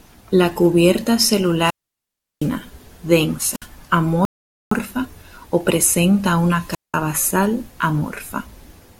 La cubierta celular fina, densa, amorfa o presenta una capa basal amorfa.